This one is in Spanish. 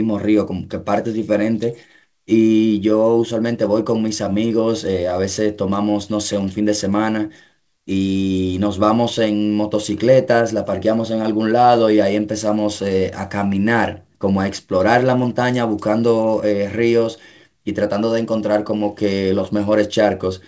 mismo río, como que partes diferentes. Y yo usualmente voy con mis amigos, eh, a veces tomamos, no sé, un fin de semana y nos vamos en motocicletas, la parqueamos en algún lado y ahí empezamos eh, a caminar, como a explorar la montaña, buscando eh, ríos y tratando de encontrar como que los mejores charcos.